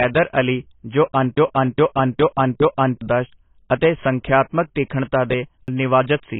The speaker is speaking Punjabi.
ਹੈਦਰ ਅਲੀ, ਜੋ ਅਨਪੜ੍ਹ ਯਾਦਦਾਸ਼ਤ ਅਤੇ ਸੰਖਿਆਤਮਕ ਤੀਖਣਤਾ ਦੇ ਨਾਲ ਨਿਵਾਜਤ ਸੀ।